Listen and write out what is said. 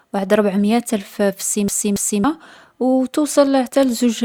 وحد ربعمية الف في السيمانة. و توصل حتى لزوج